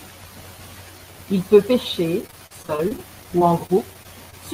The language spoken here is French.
Il peut pêcher seul ou en groupe